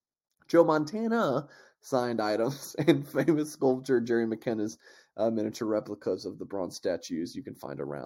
Joe Montana signed items and famous sculptor Jerry McKenna's uh, miniature replicas of the bronze statues you can find around